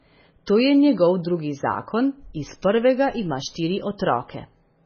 To je njegov drugi zakon, iz prvega ima štiri otroke.